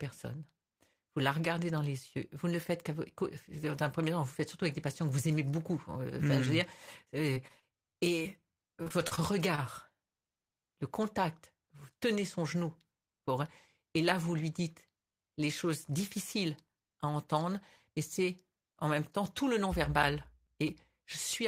personne vous la regardez dans les yeux, vous ne le faites qu'à d'un premier temps, vous faites surtout avec des patients que vous aimez beaucoup, hein, hmm. euh, et votre regard, le contact, vous tenez son genou, et là vous lui dites les choses difficiles à entendre, Et c'est en même temps tout le non-verbal. Et je suis